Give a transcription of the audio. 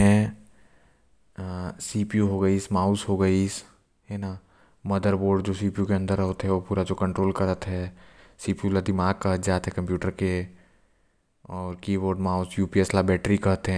हे CPU हो गाइस, mouse हो गाइस, मदर बोर्ड जो सीपीयू के अंदर होएल। जो पूरा कंट्रोल करत हे ओ हो गाइस सीपीयू ला कंप्यूटर के दिमाग़ कहते